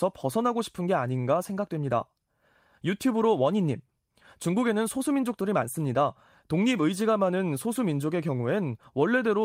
벗어나고 싶은 게 아닌가 생각됩니다. 유튜브로 원희님. 중국에는 소수민족들이 많습니다. 독립 의지가 많은 소수민족의 경우엔 원래대로